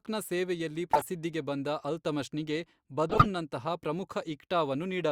ಸೇವೆಯಲ್ಲಿ ಪ್ರಸಿದ್ಧಿಗೆ ಬಂದ ಅಲ್ತಮಷ್ನಿಗೆ ಬದೌನ್ನಂತಹ ಪ್ರಮುಖ ಇಕ್ಟಾವನ್ನು